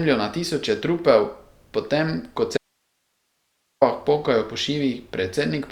na tisoče trupel, potem ko državah pokajo po šivih, predsednik